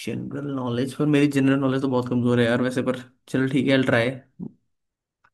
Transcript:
general knowledge पर मेरी general knowledge तो बहुत कमजोर है यार वैसे पर चलो ठीक है ट्राई